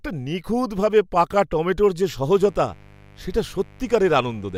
একটা নিখুঁতভাবে পাকা টমেটোর যে সহজতা, সেটা সত্যিকারের আনন্দ